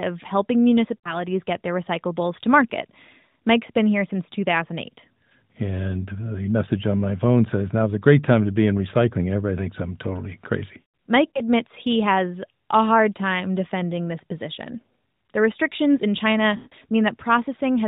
of helping municipalities get their recyclables to market. Mike's been here since 2008. And the message on my phone says, Now's a great time to be in recycling. And everybody thinks I'm totally crazy. Mike admits he has a hard time defending this position. The restrictions in China mean that processing has